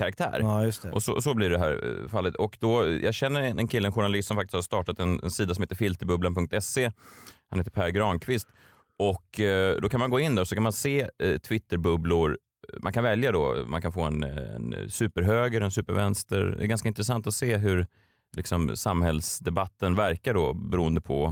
karaktär. Ja, och så, så, blir det här eh, fallet. Och då, jag känner en kille, en journalist som faktiskt har startat en, en sida som heter filterbubblan.se. Han heter Per Granqvist. Och eh, då kan man gå in där och så kan man se eh, Twitterbubblor man kan välja då, man kan få en, en superhöger, en supervänster. Det är ganska intressant att se hur liksom, samhällsdebatten verkar då beroende på